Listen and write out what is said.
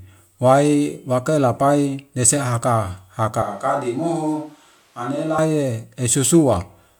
wai wakela pai dese haka haka kadimoho anelaye esusua.